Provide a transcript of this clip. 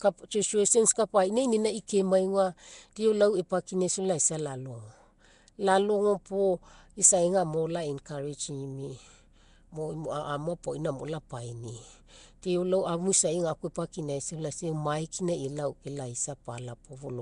situations kapaina inaina kemai auga, deo epakinaisau laisa lalogo. Lalogo puo, isai namo la encouraginimi, mo amu apaoi namo lapainii deo afu isa ga koa epakinaisau laisa e'u mae kina lagaukae laisa apala puo